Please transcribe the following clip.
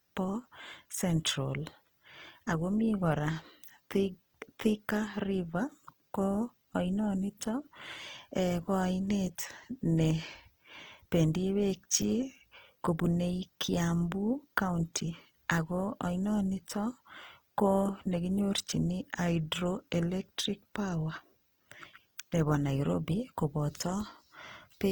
po central akomi kora thika river ko oinoniton ko oinet nependii peek chii kopunei kiambuu county ako oinoniton ko nekinyorchini hydroelectric power nepo Nairobi kopoto